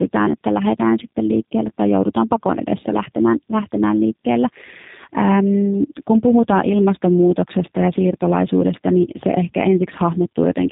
päädytään, että lähdetään sitten liikkeelle tai joudutaan pakon edessä lähtemään, lähtemään liikkeelle. Ähm, kun puhutaan ilmastonmuutoksesta ja siirtolaisuudesta, niin se ehkä ensiksi hahmottuu jotenkin